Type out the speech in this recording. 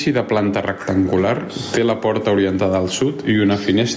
de planta rectangular, té la porta orientada al sud i una finestra